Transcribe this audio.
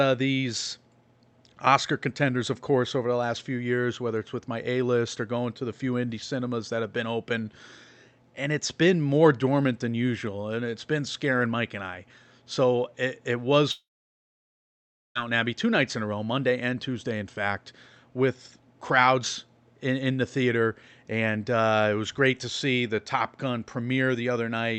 of these Oscar contenders, of course, over the last few years, whether it's with my A list or going to the few indie cinemas that have been open. And it's been more dormant than usual, and it's been scaring Mike and I. So it, it was Downton Abbey two nights in a row, Monday and Tuesday, in fact with crowds in, in the theater, and uh, it was great to see the Top Gun premiere the other night.